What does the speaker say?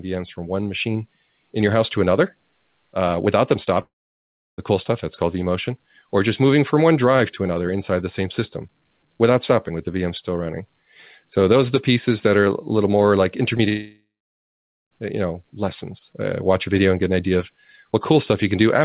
VMs from one machine in your house to another uh, without them stopping. cool stuff that's called vMotion, or just moving from one drive to another inside the same system without stopping, with the VM still running. So those are the pieces that are a little more like intermediate uh, you know, lessons. Uh, watch a video and get an idea of what cool stuff you can do